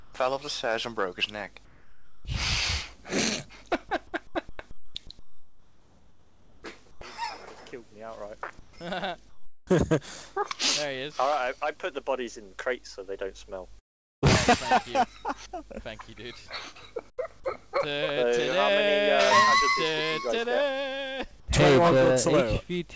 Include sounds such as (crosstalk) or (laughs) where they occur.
fell off the stairs, and broke his neck. (laughs) killed me outright. (laughs) (laughs) there he is. Alright, I, I, put the bodies in crates so they don't smell. Oh, thank you. (laughs) thank you, dude. HVT